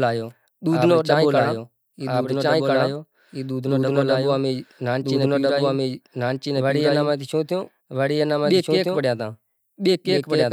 رو اینی ماناں کمائی سوٹھی اے، ای روں واہویئے رو موسم جووکر آوی گیو سے، تو بیزو جیوو کر بندی رو پانڑی آوے تنے واہوو، وری ایئے ناں کھیریا کڈھاوو پنڑ